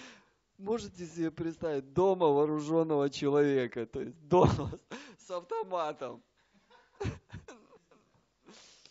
Можете себе представить дома вооруженного человека, то есть дома с автоматом.